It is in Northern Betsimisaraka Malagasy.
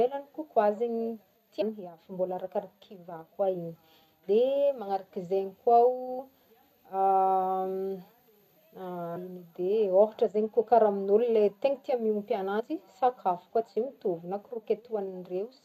ivelagny kokoa zegny tiagny dia mbola arakaraky kivà koa igny, dia manaraky zegny koa ino edy e? Ohatra zegny karaha amin'olo tegna tia miompy ananjy sakafokoa tsy mitovy, croquette hoanindre